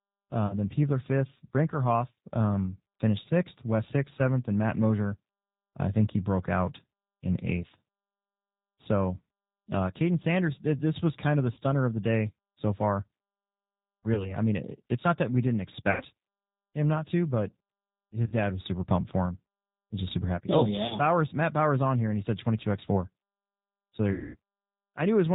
Uh, then Peevler fifth. Brinkerhoff um, finished sixth. West sixth, seventh. And Matt Mosier, I think he broke out in eighth. So uh, Caden Sanders, th- this was kind of the stunner of the day so far. Really. I mean, it, it's not that we didn't expect him not to, but his dad was super pumped for him. He's just super happy. Oh, oh yeah. Bowers, Matt Bowers on here and he said 22x4. So there I knew it was one